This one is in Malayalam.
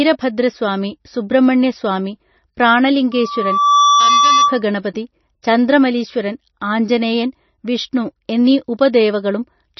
വീരഭദ്രസ്വാമി സുബ്രഹ്മണ്യ സ്വാമി പ്രാണലിംഗേശ്വരൻ പഞ്ചമുഖഗണപതി ചന്ദ്രമലീശ്വരൻ ആഞ്ജനേയൻ വിഷ്ണു എന്നീ ഉപദേവകളും